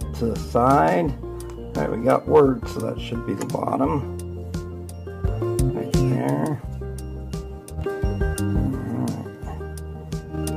to the side. Alright, we got word, so that should be the bottom. Right there. Right.